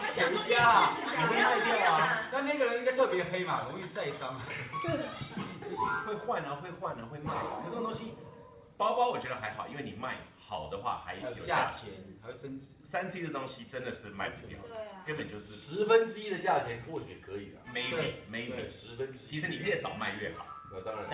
家？你会卖掉啊？但那个人应该特别黑嘛，容易晒伤。会换啊，会换啊，会卖。可这种东西，包包我觉得还好，因为你卖好的话还有价钱。还会升值，三 C 的东西真的是卖不掉，对啊，根本就是十分之一的价钱或许可以啊，maybe maybe 十分之，其实你越早卖越好，那当然，